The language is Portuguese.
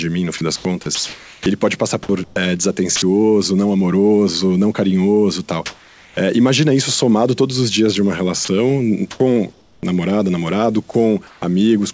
de mim, no fim das contas. E ele pode passar por é, desatencioso, não amoroso, não carinhoso tal. É, imagina isso somado todos os dias de uma relação, com namorada, namorado, com amigos,